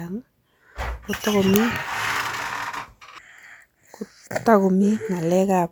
kotogomi ng'alek ab